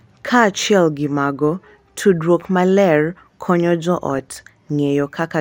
Kaachiel gi mago, tudruok maler konyo joot ng’eyo kaka